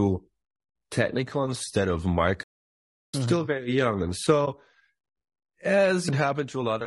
technical instead of market mm-hmm. still very young. And so, as it happened to a lot of